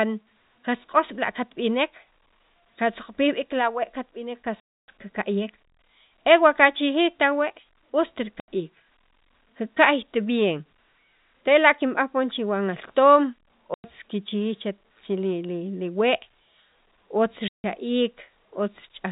qas q'os b'la' katb'inek katzoqpij biik la wee' katb'inek ewa' kachijijt la wee' ust rika'iik kika'yt bien tela' kinb'aj poon chawan al toom otz kikichij che li li wee' otz rixa'iik otz